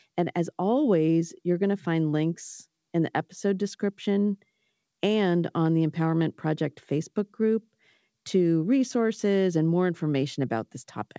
And as always, you're going to find links in the episode description and on the Empowerment Project Facebook group to resources and more information about this topic.